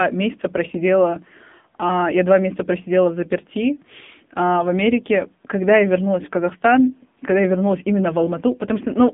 месяца просидела, а, я два месяца просидела в заперти, а, в Америке, когда я вернулась в Казахстан, когда я вернулась именно в Алмату, потому что, ну,